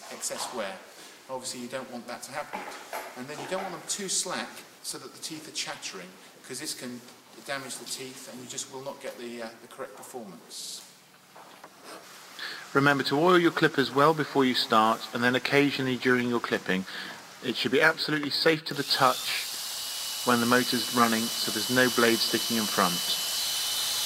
excess wear. Obviously, you don't want that to happen. And then you don't want them too slack so that the teeth are chattering, because this can damage the teeth and you just will not get the, uh, the correct performance. Remember to oil your clippers well before you start and then occasionally during your clipping. It should be absolutely safe to the touch when the motor's running so there's no blade sticking in front.